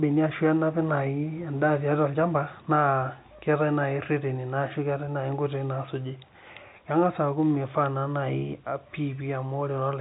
irbeniak ashu enapi endaa tiatua olchampa naa keetae naaji reteni ashu keetae naaji nkoitoi naasuji. Engas naaji aku nifaa pipi amu ore naaji ira